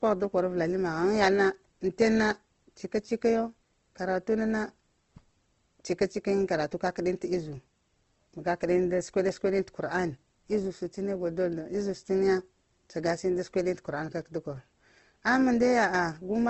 səkwa gha da kor avəla li maha pghaŋ yaɗ na ŋ ten na tsika-cikayo karatu nana tsika-cika t'karatu kakəɗa yiŋ t’ izubu kədə da sə kweɗe-səkweɗ yiŋ t qur'ani izubu sitin na sa ga sa yiŋ da sukweɗ yiŋ t kur'an kak da kor a mandaga a gu